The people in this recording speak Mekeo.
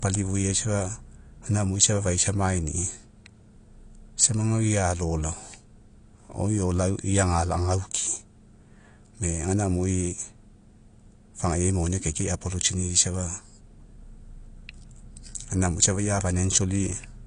apalifui'i. gaina amui faisa maeni'i, samaga oi alalao, oi lau, ia agalao, agauki. E gaina amui, fogaiai moni akaikiai apalutsini'i, safa againa amui safa ia